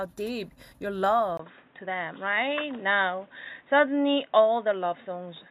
deep your love to them, right? Now, suddenly all the love songs